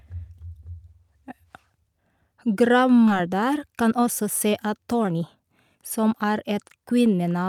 Grammatikknerder kan også se at Thorni, som er et kvinnenavn,